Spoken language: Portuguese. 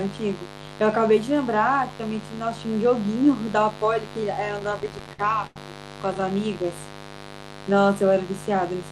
antigo. Eu acabei de lembrar que também tinha- nós tínhamos um joguinho da Polly que ela andava de carro com as amigas. Nossa, eu era viciada nesse